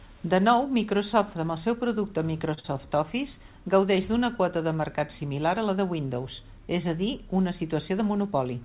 De nou, Microsoft, amb el seu producte Microsoft Office, gaudeix d'una quota de mercat similar a la de Windows, és a dir, una situació de monopoli.